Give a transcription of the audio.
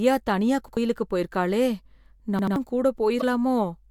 தனியா கோவிலுக்கு போயிருக்காளே, நானும் கூட போயிருக்கலாமோ?